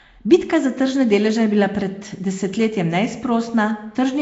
Bitka za tržne deleže je bila pred desetletjem neizprosna, tržni